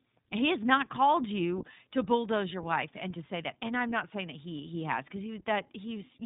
He has not called you to bulldoze your wife and to say that. And I'm not saying that he he has because he that he's